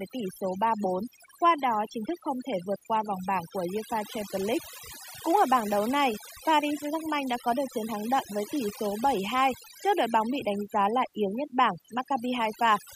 với tỷ số 3-4, qua đó chính thức không thể vượt qua vòng bảng của UEFA Champions League. Cũng ở bảng đấu này, Paris Saint-Germain đã có được chiến thắng đậm với tỷ số 7-2 trước đội bóng bị đánh giá là yếu nhất bảng Maccabi Haifa